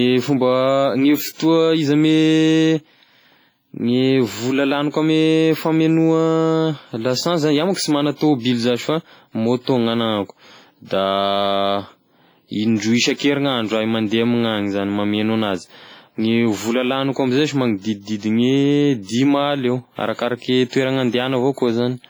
fomba gne fotoa izy ame gne vola laniko ame famenoa lasansy zany, iaho manko sy magna tôbily zash fa môtô gn'agnanako, da indroy isankerignandro isankerignandro iaho mandeha amignagny izany mameno anazy, gne vola laniko amzay zash magnodidididigne dimy aly eo arakarake toera gn'andehana avao koa zany.